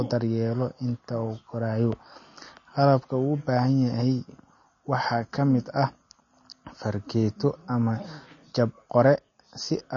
dar yeelo inta uu koraayo, qalabka uu ubahan yahay waxaa kamid ah farageeto ama jab qore si